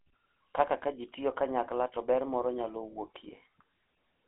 Kaka ka ji tiyo kanyakla to ber moro nyalo wuokye.